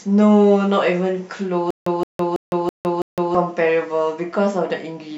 no not even close comparable because of the ingredients